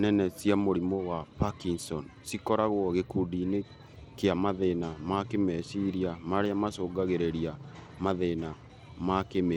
nene cia mũrimũ wa Parkinson cikoragwo gĩkundi-inĩ kia mathĩna ma kĩmeciria marĩa macungagĩrĩria mathĩna makĩmĩthiĩre